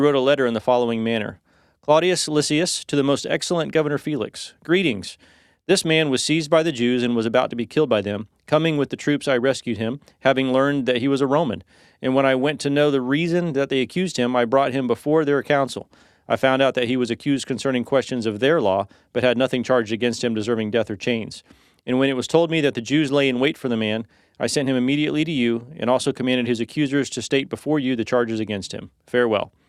wrote a letter in the following manner Claudius Lysias, to the most excellent governor Felix, Greetings. This man was seized by the Jews and was about to be killed by them. Coming with the troops, I rescued him, having learned that he was a Roman. And when I went to know the reason that they accused him, I brought him before their council. I found out that he was accused concerning questions of their law, but had nothing charged against him deserving death or chains. And when it was told me that the Jews lay in wait for the man, I sent him immediately to you, and also commanded his accusers to state before you the charges against him. Farewell.